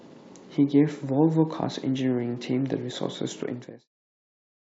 he gave Volvo car's engineering team the resources to invest in new models